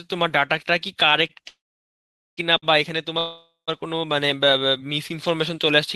তোমার ডাটাটা কি কারেক্ট কিনা বা এখানে তোমার কোনো মানে মিস ইনফরমেশন চলে আসছে